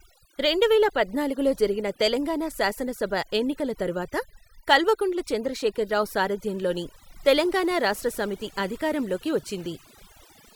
రెండువేల పద్నాలుగులో జరిగిన తెలంగాణ శాసనసభ ఎన్నికల తరువాత, కల్వకుంట్ల చంద్రశేఖర్ రావు సారథ్యంలోని తెలంగాణ రాష్ట్ర సమితి అధికారంలోకి వచ్చింది.